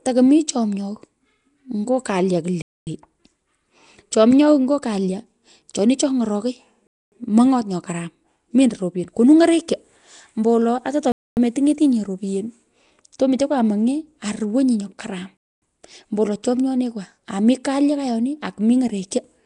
tokomi. chomyogh ngu kalya kwulee. Chomyogh nyo kalya. choni cho ng’orokoi mong’ot nyo karam mendi ropyen. Konu ny’orekyo. ambowoloata tometiny’etinye ropyen tomitekwa mony’ee orowony karam ombowolo chomyonekwa aa mi kalya kayoni akum ny’orekyo.